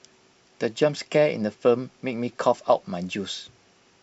the jump scare in the film made me cough out my juice